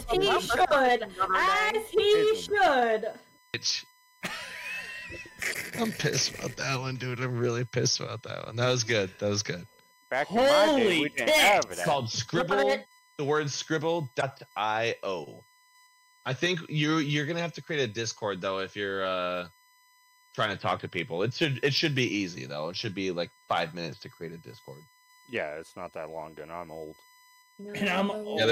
he should. As he should. It's I'm pissed about that one, dude. I'm really pissed about that one. That was good. That was good. Back Holy shit! It's called Scribble. The word Scribble. Dot. I. O. I think you you're gonna have to create a Discord though if you're uh, trying to talk to people. It should it should be easy though. It should be like five minutes to create a Discord. Yeah, it's not that long, and I'm old. No. And I'm old. Yeah,